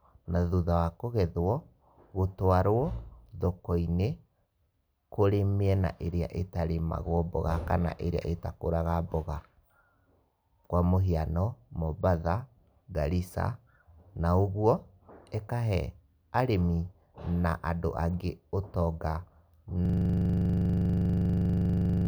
na thutha wa kũgethwo, gũtwarwo thoko-inĩ kũrĩ mĩena ĩrĩa ĩtarĩmagwo mboga, kana ĩrĩa ĩtakũraga mboga, kwa mũhiano Mombatha, Garrisa na ũguo ĩkahe arĩmi na andũ angĩ ũtonga na